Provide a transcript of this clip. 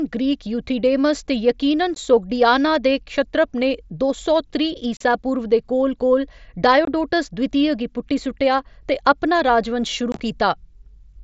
Greek Euthydemus ते यकीनन Sogdiana दे क्षत्रप ने दो सौ त्रीह्‌ ईसा पूर्व दे कोल कोल डायोडोटस द्वितीय गी पुट्टी सुट्टेआ ते अपना राजवंश शुरू कीता।